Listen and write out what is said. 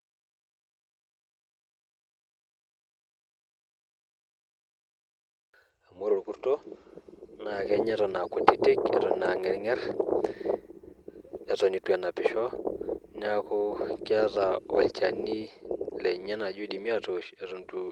amu ore orkurto naa kenya eton aa kutitik eton aa ngenger , eton itu enapisho , niaku keeta olchani lenye naji oidimi atoosh eton itu